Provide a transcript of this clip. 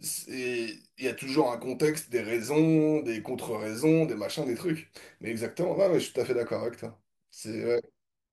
C'est- Il y a toujours un contexte, des raisons, des contre-raisons, des machins, des trucs. Mais exactement. Ouais, ouais, je suis tout à fait d'accord avec toi. C'est ouais.